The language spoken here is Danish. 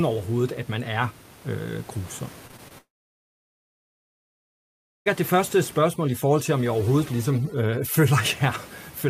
overhovedet, at man er øh, grusom. at det første spørgsmål i forhold til, om jeg overhovedet ligesom øh, føler, jeg, føler